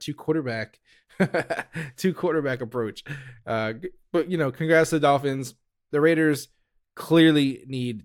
two quarterback two quarterback approach. Uh, but you know, congrats to the Dolphins. The Raiders clearly need